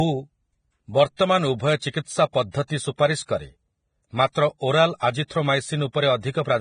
ବର୍ତ୍ତମାନ ଉଭୟ ଚିକିତ୍ସା ପଦ୍ଧତି ସୁପାରିଶ କରେ, ମାତ୍ର ଓରାଲ୍ ଆଜିଥ୍ରୋମାଇସିନ୍ ଉପରେ ଅଧିକ